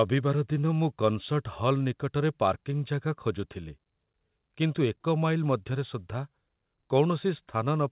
ରବିବାର ଦିନ ମୁଁ କନସର୍ଟ ହଲ୍ ନିକଟରେ ପାର୍କିଂ ଜାଗା ଖୋଜୁଥିଲି, କିନ୍ତୁ ଏକ ମାଇଲ୍ ମଧ୍ୟରେ ସୁଦ୍ଧା କୌଣସି ସ୍ଥାନ ନ